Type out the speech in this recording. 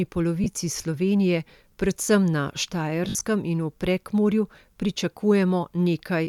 polovici Slovenije, predvsem na Štajerskem in v Prekmurju, pričakujemo nekaj